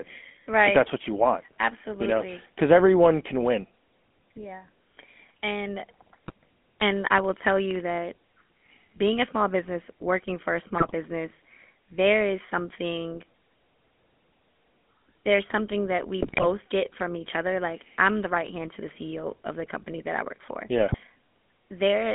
Right. But that's what you want. Absolutely. You know, because everyone can win. Yeah. And, and I will tell you that being a small business, working for a small business, there is something there's something that we both get from each other. Like I'm the right hand to the CEO of the company that I work for. Yeah. There